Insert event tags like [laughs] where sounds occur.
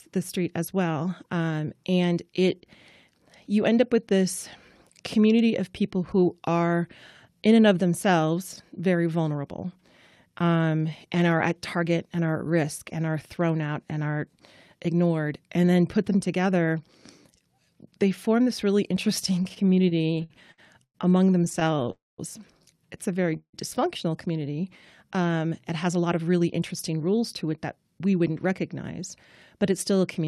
the street as well. Um, and it, you end up with this community of people who are, in and of themselves, very vulnerable um, and are at target and are at risk and are thrown out and are ignored. And then put them together, they form this really interesting [laughs] community among themselves. It's a very dysfunctional community, um, it has a lot of really interesting rules to it that we wouldn't recognize, but it's still a